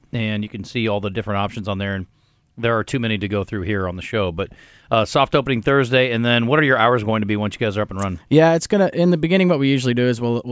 and you can see all the different options on there. And there are too many to go through here on the show, but uh, soft opening Thursday, and then what are your hours going to be once you guys are up and running? Yeah, it's gonna in the beginning. What we usually do is we'll we'll